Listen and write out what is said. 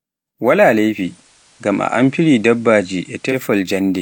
Waala leifi ngam a afiiri dabbaaji e teffol njannde.